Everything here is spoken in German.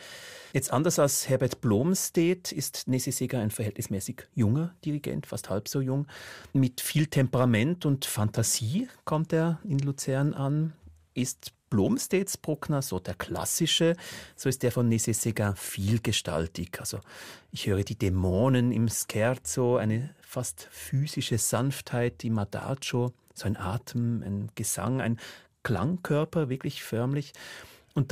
Jetzt anders als Herbert Blomstedt ist Nessie Seger ein verhältnismäßig junger Dirigent, fast halb so jung. Mit viel Temperament und Fantasie kommt er in Luzern an. Ist Blomstedts Bruckner, so der klassische, so ist der von Seger vielgestaltig. Also ich höre die Dämonen im Scherzo, eine fast physische Sanftheit im Adagio, so ein Atem, ein Gesang, ein Klangkörper, wirklich förmlich. Und